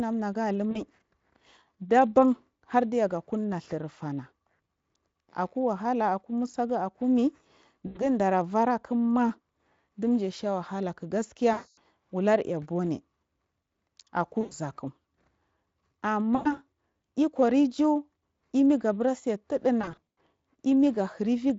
nagunaga lumai dabaam hardiga kuna dhirganau akuwahala aku musudagu akumare digu dar barakima dija sha wahalaka gaskiya ulur aiya bome akuzuk amah ikor iju imigabar tsitu duna ivigahir eviga